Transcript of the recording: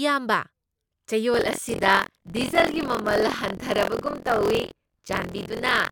ꯏꯌꯥꯝꯕ, ꯆꯌꯣꯜ ꯑꯁꯤꯗ ꯗꯤꯖꯜꯒꯤ ꯃꯃꯜ ꯍꯟꯊꯔꯕꯒꯨꯝ ꯇꯧꯋꯤ꯫ ꯆꯥꯟꯕꯤꯗꯨꯅ